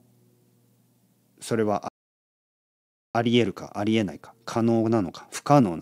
ー、それはありえるかありえないか可能なのか不可能